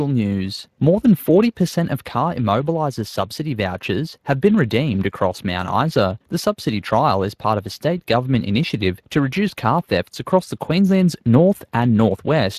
news. More than 40% of car immobilisers subsidy vouchers have been redeemed across Mount Isa. The subsidy trial is part of a state government initiative to reduce car thefts across the Queensland's north and northwest